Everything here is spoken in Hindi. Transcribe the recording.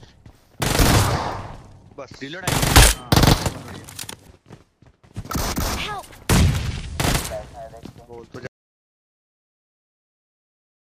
बस रिलोड आई हां बोल तो जा